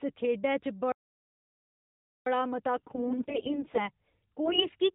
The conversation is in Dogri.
खेढै च बड़ा मता खून ते हिंसा ऐ। कोई इसगी